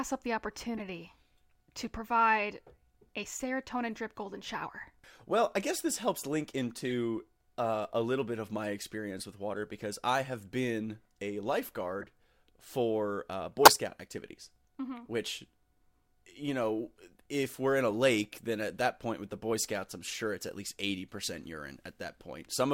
up the opportunity to provide a serotonin drip golden shower. Well, I guess this helps link into uh, a little bit of my experience with water because I have been a lifeguard for uh, Boy Scout activities, mm-hmm. which, you know, if we're in a lake, then at that point with the Boy Scouts, I'm sure it's at least 80% urine at that point. Some